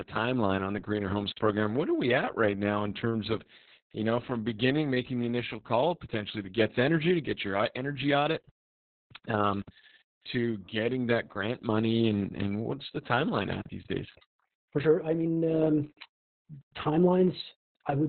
timeline on the greener homes program what are we at right now in terms of you know from beginning making the initial call potentially to gets energy to get your energy audit um, to getting that grant money and and what's the timeline at these days for sure i mean um, timelines i would